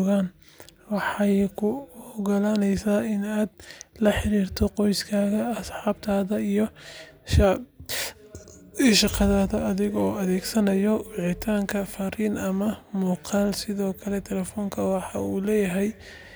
joogaan waxay kuu ogolaanaysaa in aad la xiriirto qoyskaaga asxaabtaada iyo shaqadaada adigoo adeegsanaya wicitaan fariin ama muuqaal sidoo kale telefoonka waxa uu leeyahay